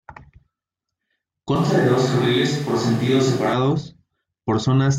Consta de dos carriles por sentido separados por zonas